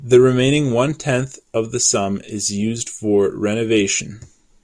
The remaining one-tenth of the sum is used for renovation.